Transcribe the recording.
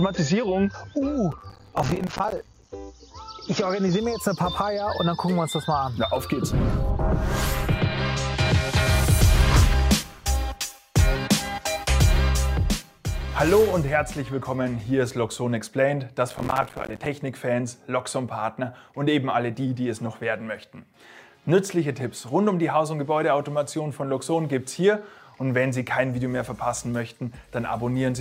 Automatisierung. Uh, auf jeden Fall. Ich organisiere mir jetzt eine Papaya und dann gucken wir uns das mal an. Ja, auf geht's. Hallo und herzlich willkommen. Hier ist Loxone Explained, das Format für alle Technikfans, Loxon-Partner und eben alle die, die es noch werden möchten. Nützliche Tipps rund um die Haus- und Gebäudeautomation von Loxone gibt's hier und wenn Sie kein Video mehr verpassen möchten, dann abonnieren Sie